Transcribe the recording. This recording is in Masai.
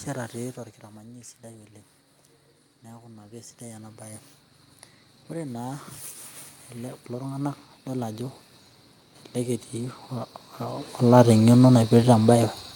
kesheta sidai oleng neaku ina pee esidai enabae ore naa kulo tunganak idol ajo oloota engeno naipirta embae